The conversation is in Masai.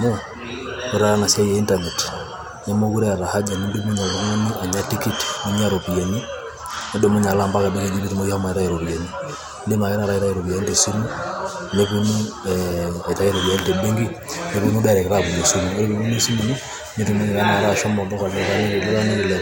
ore ena siai e internet ,nemeitoki oltungani anya tikit, nimiya iropiyiani, nidumunye ashomo mpaka benki aitayu iropiyiani, idim aje taata aitayu iropiyiani te simu te benki nepuonu aapuonu direct mpaka esimu ino. ore pee epuonu esimu ino, nitumoki ashomo olduka nintayu iropiyiani nitumoki